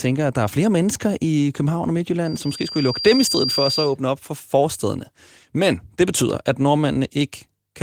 tænker, at der er flere mennesker i København og Midtjylland, som måske skulle lukke dem i stedet for, så åbne op for forstederne. Men det betyder, at nordmændene ikke